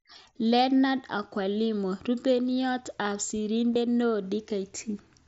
Leornard Akwilapo. Rupeiywot ap Sirindeet neoo-Dkt